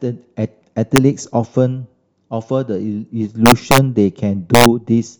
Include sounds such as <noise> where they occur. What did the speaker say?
<unintelligible> athletes often offer the <unintelligible> illusion they can do this